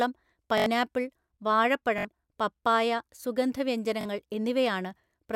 pineapple, വാഴപ്പഴം, പപ്പായ, സുഗന്ധവ്യഞ്ജനങ്ങൾ എന്നിവയാണ്